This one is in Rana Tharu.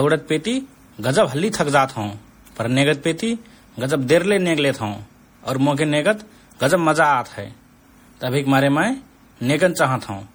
दोडत पेति गजब हल्लि थक जात हओं पर नेगत पेति गजब देरले नेगलेत हओं । तभिकमारे मए नेगन चाहत हओं